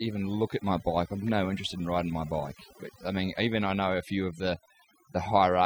even look at my bike i'm no interested in riding my bike i mean even i know a few of the the hierarchy